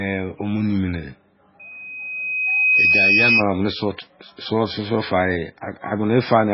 omonoi mini ị daụ eye ama, amini sụọ fa e agono wei fa a,